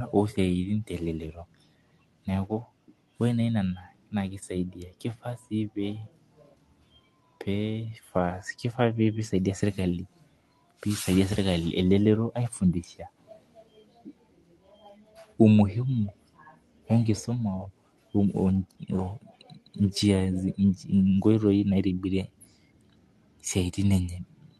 oo siatin te lelero neeku ore naa nena naa keisaidia keifaa sii pee ifaa pee isadia serikali pee elelero aigundisha umihimu ee nkisuma oo njia nkoitoi naitobirie esiatin enye.